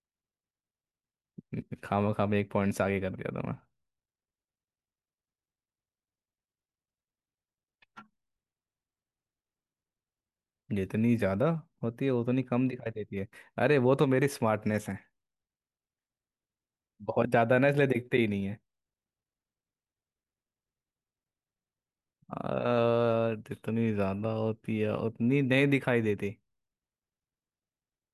खामा खामा एक पॉइंट से आगे कर दिया था मैं जितनी ज्यादा होती है उतनी कम दिखाई देती है अरे वो तो मेरी स्मार्टनेस है बहुत ज्यादा ना इसलिए दिखते ही नहीं है आ, जितनी ज्यादा होती है उतनी नहीं दिखाई देती